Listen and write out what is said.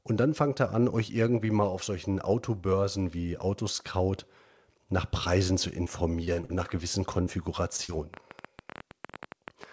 Und dann fangt er an, euch irgendwie mal auf solchen Autobörsen wie Autoscout nach Preisen zu informieren und nach gewissen Konfigurationen.